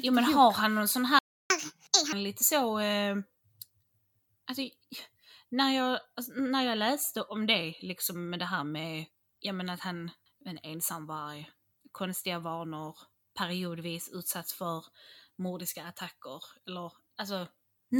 Jo men har han någon sån här, är han lite så, eh, alltså, när jag, alltså, när jag läste om det, liksom med det här med, ja men att han, en ensamvarg, konstiga vanor, periodvis utsatt för mordiska attacker, eller alltså